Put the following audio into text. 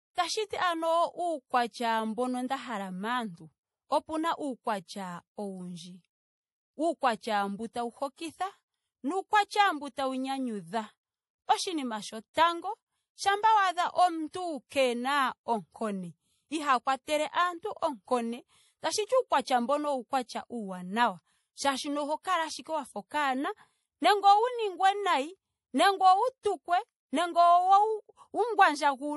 Tashiti ano uukwatya mbono nda hala maantu. opena uukwatya oundji. Uukwatya mbu tau hokitha. nuukwatya mbu tau nyanyudha. Oshinima shotango shampa waadha omuntu keena onkone. ihaa kwatele aantu onkone tashiti uukwatya mbono owo uukwatya uuwanawa. Molwaashoka oho kala ashike wafa okanona. nenge owu ningwe nayi. nenge owu tukwe. nenge owu ngwandjagulwe.